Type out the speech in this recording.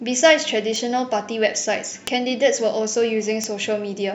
besides traditional party websites candidates were also using social media